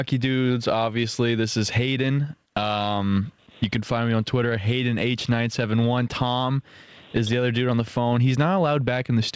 hockey dudes. Obviously, this is Hayden. Um, you can find me on Twitter, Hayden H nine seven one. Tom is the other dude on the phone. He's not allowed back in the